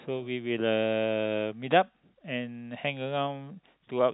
so we will uh meet up and hang around throughout